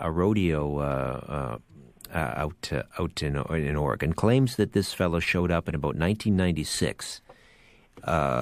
rodeo. Uh, uh, out uh, out in in Oregon claims that this fellow showed up in about 1996